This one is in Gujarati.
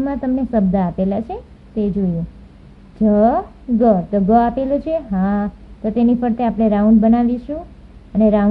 તમને શબ્દ આપેલા છે તે જોઈએ જ ગ તો ગ આપેલો છે હા તો તેની ફરતે આપણે રાઉન્ડ બનાવીશું અને રાઉન્ડ